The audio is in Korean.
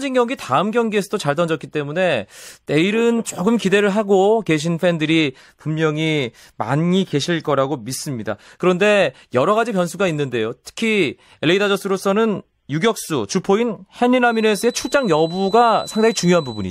경기 다음 경기에서도 잘 던졌기 때문에 내일은 조금 기대를 하고 계신 팬들이 분명히 많이 계실 거라고 믿습니다. 그런데 여러 가지 변수가 있는데요. 특히 LA 다저스로서는 유격수 주포인 헨리 라미레스의 출장 여부가 상당히 중요한